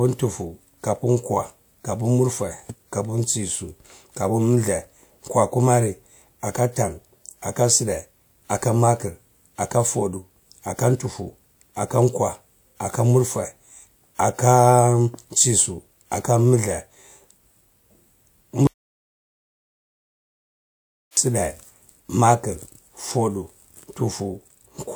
tufu. kabu kwa, kabu murfeh, kabu ntsisu, kalbu mulde, kwa kumara, aka tan, akan side, akan maker, akan fodu, akan tura, akan kwa, akan murfeh, aka ntsisu, akan mulde, murfu si de, maker. Fodu, tufu,